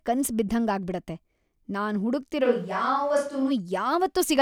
ಕನ್ಸ್ ಬಿದ್ದಂಗಾಗ್ಬಿಡತ್ತೆ, ನಾನ್ ಹುಡುಕ್ತಿರೋ ಯಾವ್‌ ವಸ್ತುನೂ ಯಾವತ್ತೂ ಸಿಗಲ್ಲ